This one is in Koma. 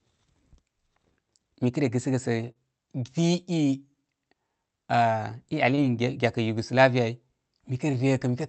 Mi kə re gɨsəgə sə di, i an ieyali ən gyakə yugoslaria ai. Mi kə re rekə mi kə